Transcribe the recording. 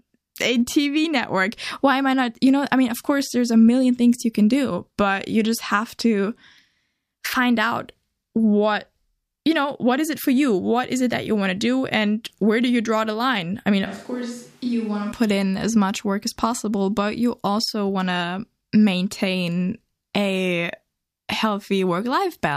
a TV network? Why am I not, you know, I mean, of course, there's a million things you can do, but you just have to find out what you know, what is it for you? What is it that you want to do? And where do you draw the line? I mean, of course, you want to put in as much work as possible, but you also want to maintain a healthy work life